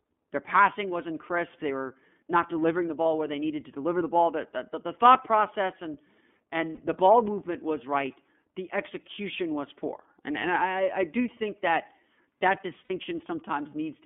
Their passing wasn't crisp. They were not delivering the ball where they needed to deliver the ball. The, the, the thought process and, and the ball movement was right. The execution was poor. And, and I, I do think that that distinction sometimes needs to